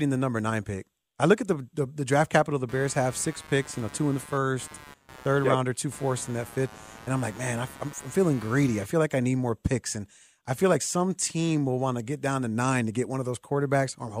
the number nine pick. I look at the the, the draft capital the Bears have six picks. You know, two in the first, third yep. rounder, two fourths in that fifth, and I'm like, man, I, I'm I'm feeling greedy. I feel like I need more picks, and I feel like some team will want to get down to nine to get one of those quarterbacks. I'm